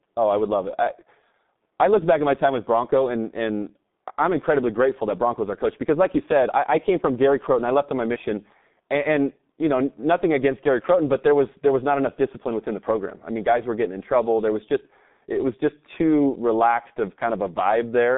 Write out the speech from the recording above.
Oh, I would love it. I, I look back at my time with Bronco, and, and I'm incredibly grateful that Bronco was our coach because, like you said, I, I came from Gary Crowton. I left on my mission, and, and, you know nothing against Gary Crowton, but there was there was not enough discipline within the program. I mean, guys were getting in trouble. There was just it was just too relaxed of kind of a vibe there,